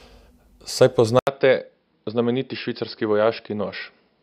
Saj poznate znameniti švicarski vojaški nož?